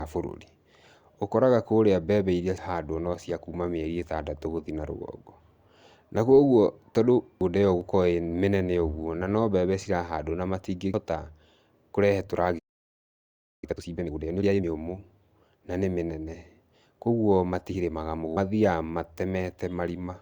bũrũri. Ũkoraga kũũrĩa mbembe iria cingĩhandwo no cia kuuma mĩeri ĩtandatũ gũthiĩ na rũgongo. Naguo ũguo tondũ mĩgũnda ĩyo gũkorwo ĩ mĩnene ũguo, na no mbembe cirahandwo na matingĩkĩhota kũrehe tũragita tũcimbe mĩgũnda ĩyo, nĩũrĩa ĩ mĩũmũ na nĩ mĩnene, koguo matirĩmaga mũgũnda, mathiaga matemete marima,